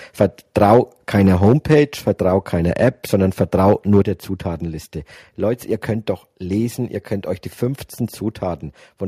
vertrau keine Homepage, vertrau keine App, sondern vertrau nur der Zutatenliste. Leute, ihr könnt doch lesen, ihr könnt euch die 15 Zutaten, von